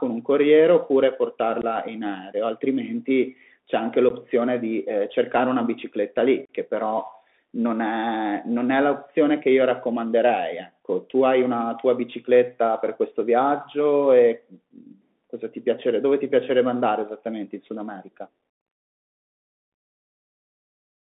con un corriere oppure portarla in aereo, altrimenti c'è anche l'opzione di eh, cercare una bicicletta lì, che però non è, non è l'opzione che io raccomanderei. Ecco, tu hai una tua bicicletta per questo viaggio e cosa ti piacerebbe, dove ti piacerebbe andare esattamente in Sud America?